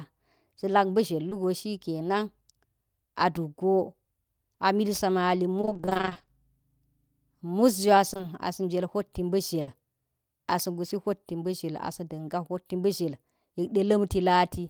lak mba̱zle wugo shi a nan a duk go ami samati moga mus ngusin a sa̱ nyel ndu mba̱ zle, a sa̱ ngusi hot mbaszle a sa̱ ngusi hot mba̱ zle yek de la̱mti lati